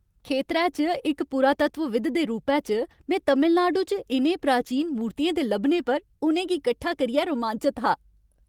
खेतरै च इक पुरातत्वविद दे रूपै च, में तमिलनाडु च इ'नें प्राचीन मूर्तियें दे लब्भने पर उ'नें गी कट्ठा करियै रोमांचत हा।